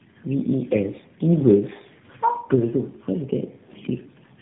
V E S peeves apa itu what is that if